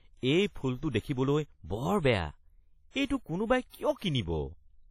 এই ফুলটো দেখিবলৈ বৰ বেয়া। এইটো কোনোবাই কিয় কিনিব?